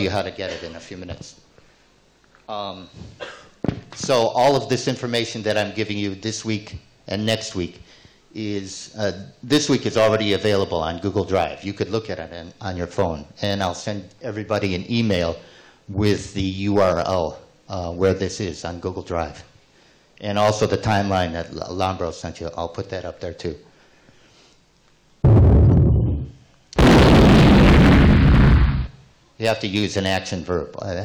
you how to get it in a few minutes. Um, so all of this information that I'm giving you this week and next week is, uh, this week is already available on Google Drive. You could look at it on, on your phone. And I'll send everybody an email with the URL uh, where this is on Google Drive and also the timeline that Lombro sent you. I'll put that up there too. You have to use an action verb. that's